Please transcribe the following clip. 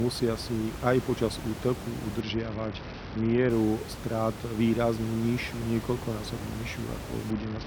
musia si aj počas útoku udržiavať mieru strát výrazne nižšiu, niekoľkonásobne nižšiu, ako bude na